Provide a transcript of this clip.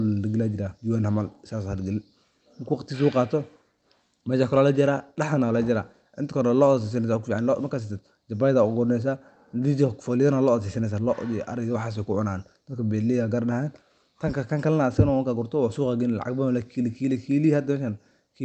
lagaliyo oo marku waqtiigisa uu qaato mesho kalan walaga jara daxdana walaga jara intaa kore loo siiso wad odaayeysa Indizi ga loo iyo ariiga waxas aya ku cunaya dadka beeralayeda aya garanaya kan gale asigan marka gortabo suqa galin asigan lacag badan ayu leyaha